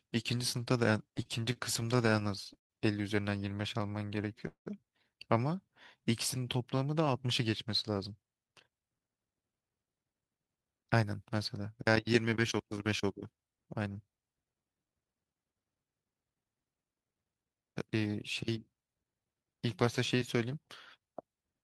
İkinci sınıfta da en- ikinci kısımda da en az 50 üzerinden 25 alman gerekiyor. Ama ikisinin toplamı da 60'ı geçmesi lazım. Aynen mesela. Veya 25-35 oluyor. Aynen. Ee, şey İlk başta şeyi söyleyeyim.